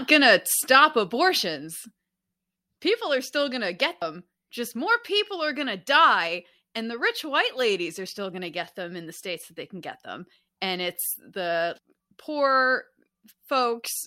gonna stop abortions. People are still gonna get them. Just more people are gonna die, and the rich white ladies are still gonna get them in the states that they can get them. And it's the poor folks,